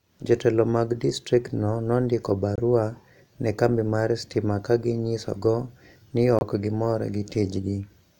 Jotelo mag distriktgo nondiko barua ne kambi mar stima ka ginyisogo ni ok gimor gi tijgi.